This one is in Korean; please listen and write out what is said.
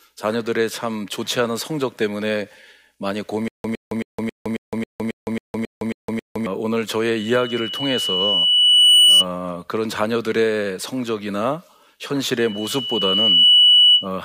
자녀들의 참 좋지 않은 성적 때문에 많이 고민하는 어, 오늘 저의 이야기를 통해서 어, 그런 자녀들의 성적이나 현실의 모습보다는 어,